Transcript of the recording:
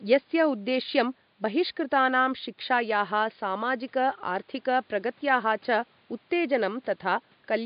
यस्य उद्देश्यं बहिष्कृतानां शिक्षायाः, सामाजिक आर्थिक प्रगत्याः च उत्तेजनं तथा